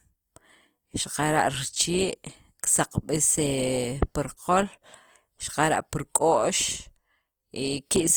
xaqara' richii', kisaqb'is he pi riqool xaqara' pi rik'o'x, he